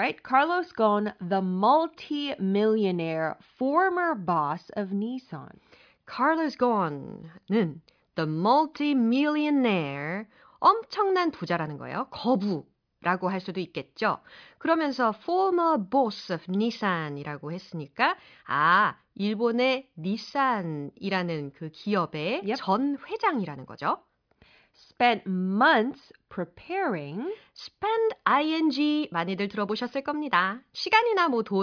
right, Carlos Ghosn, the multi-millionaire former boss of Nissan. Carlos Ghosn은 the multi-millionaire 엄청난 부자라는 거예요. 거부 라고 할 수도 있겠죠. 그러면서 former boss of Nissan이라고 했으니까 아 일본의 닛산이라는 그 기업의 yep. 전 회장이라는 거죠. spent months preparing. spend ing 많이들 들어보셨을 겁니다. 시간이나 뭐